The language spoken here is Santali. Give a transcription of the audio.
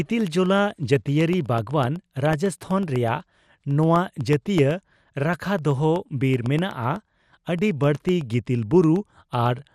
ᱜᱤᱛᱤᱞᱡᱚᱞᱟ ᱡᱟᱹᱛᱤᱭᱟᱹᱨᱤ ᱵᱟᱜᱣᱟᱱᱺ ᱨᱟᱡᱚᱥᱛᱷᱟᱱ ᱨᱮᱭᱟᱜ ᱱᱚᱣᱟ ᱡᱟᱹᱛᱤᱭᱟᱹ ᱨᱟᱠᱷᱟᱫᱚᱦᱚ ᱵᱤᱨ ᱢᱮᱱᱟᱜᱼᱟ ᱟᱹᱰᱤᱵᱟᱹᱲᱛᱤ ᱜᱤᱛᱤᱞ ᱵᱩᱨᱩ ᱟᱨ